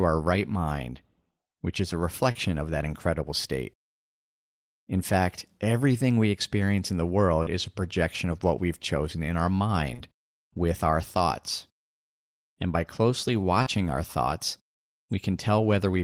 our right mind, which is a reflection of that incredible state. In fact, everything we experience in the world is a projection of what we've chosen in our mind with our thoughts. And by closely watching our thoughts, we can tell whether we've